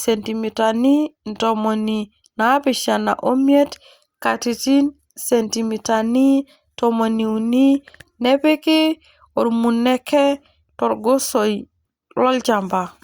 isentimitani ntomoni naapishana omiet katitin sentimitani tomoniuni nepiki ormuneke torgosoi lolchamba.